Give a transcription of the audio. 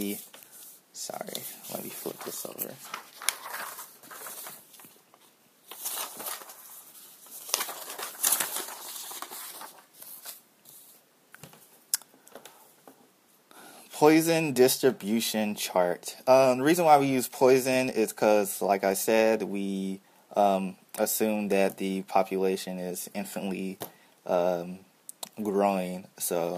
sorry, let me flip this over. Poisson distribution chart. Um, the reason why we use Poisson is because, like I said, we um, assume that the population is infinitely um, growing, so